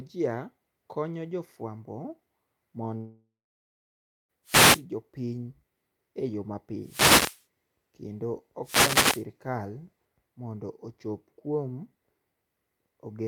konyo jofwambo mondo ir jopiny e yo mapiyo, kendo okonyo sirikal mondo ochop kuom